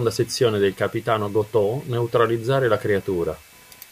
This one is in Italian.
Sezione del capitano "Goto" neutralizzare la creatura.